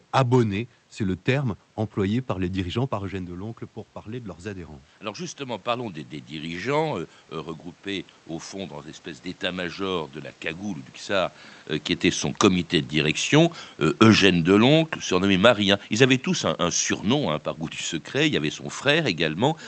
abonné, C'est le terme employé par les dirigeants, par Eugène Deloncle, pour parler de leurs adhérents. Alors justement, parlons des, dirigeants euh, euh, regroupés au fond dans une espèce d'état-major de la Cagoule ou du XA, qui était son comité de direction. Eugène Deloncle, surnommé Marie. Hein. Ils avaient tous un, surnom hein, par goût du secret. Il y avait son frère également.